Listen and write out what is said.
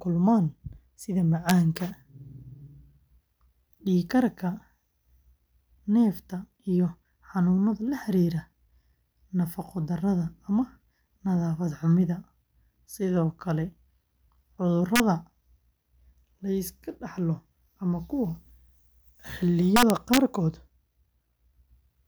kulmaan sida macaanka, dhiig karka, neefta, iyo xanuunnada la xiriira nafaqodarrada ama nadaafadda xumida. Sidoo kale, cudurrada la iska dhaxlo ama kuwa xilliyada qaarkood